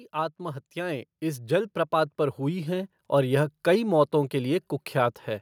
आत्महत्याएँ इस जलप्रपात पर हुई हैं और यह कई मौतों के लिए कुख्यात है।